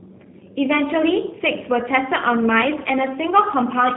eventually six were tested on mice and a single compound